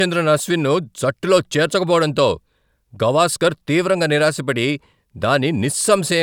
రవిచంద్రన్ అశ్విన్ను జట్టులో చేర్చకపోడంతో గవాస్కర్ తీవ్రంగా నిరాశపడి, దాన్ని నిస్సంశయంగా